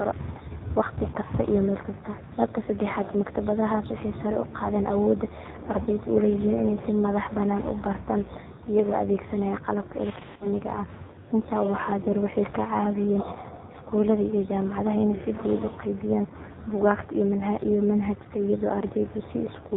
karo wakhti kasta iyo meel kasta. Marka saddexaad, maktabadahaas waxay sare u qaadeen awoodda ardaydu u leeyihiin inay si madax bannaan u bartaan iyagoo adeegsanaya qalabka elektaroonigga ah. Intaa waxaa dheer, waxay ka caawiyeen iskuulada iyo jaamacadaha inay si fudud u qaybiyaan buugaagta iyo manhajka iyadoo ardaydu si isku